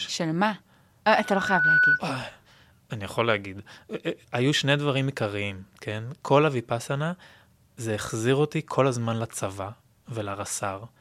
של מה? אה, אתה לא חייב להגיד. אה, אני יכול להגיד. אה, היו שני דברים עיקריים, כן? כל הוויפסנה, זה החזיר אותי כל הזמן לצבא ולרס"ר.